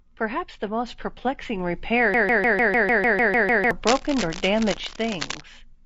Perhaps the most perplexing repairs broken or damaged things.